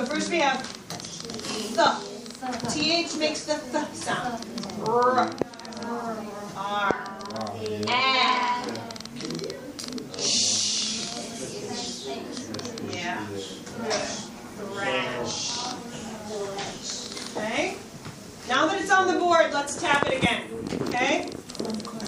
first we have the. TH makes the th sound. R. R. And. Yeah. Thrash. Okay. Now that it's on the board, let's tap it again. Okay? All